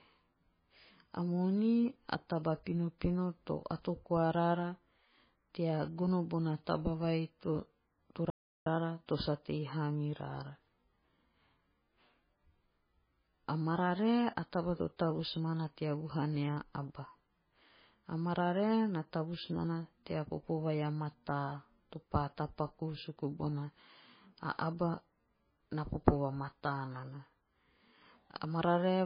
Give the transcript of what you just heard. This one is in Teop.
A moni. a taba pinopino. to ato koa roara twa gono bona taba vai to roara to sa tei ha mi roara. A mararae a taba to tavus maana tea vuha nia aba. A mararae na tavus nana tea popo vai a mata. to pa tapaku'u suku bona a aba na popo va mataa nana. A mararae